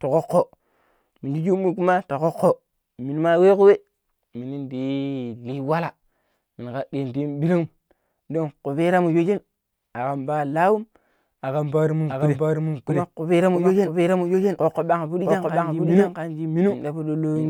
ti kokko mini shubu mu kam ti kokko, minu ma nwe we minu ndi hi wala mini ndi yun birang don kupira baaji akam paaro lau akan paaro mun gbude kuma kupiraamo shoojen kokko bang birang fudi shiminu ta